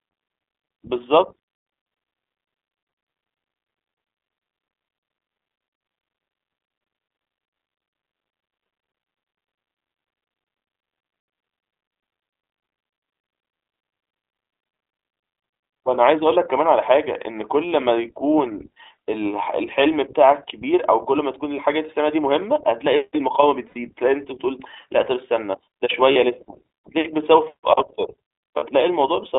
بالظبط وانا عايز اقول لك كمان على حاجه ان كل ما يكون الح- الحلم بتاعك كبير او كل ما تكون الحاجه اللي تسميها دي مهمه هتلاقي المقاومه بتزيد تلاقي انت بتقول لا طب استنى ده شويه لسه هتلاقيك بتسوف اكتر فتلاقي الموضوع بصراحه